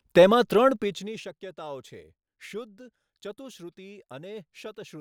તેમાં ત્રણ પિચની શક્યતાઓ છે, શુદ્ધ, ચતુશ્રુતિ અને શતશ્રુતિ.